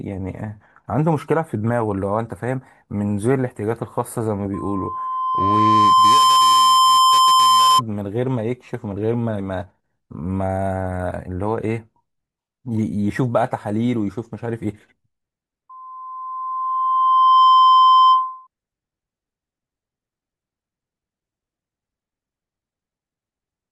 يعني آه، عنده مشكله في دماغه اللي هو انت فاهم من ذوي الاحتياجات الخاصه زي ما بيقولوا وبيقدر ي- يكتشف المرض من غير ما يكشف من غير ما ما, ما اللي هو ايه ي- يشوف بقى تحاليل ويشوف مش عارف ايه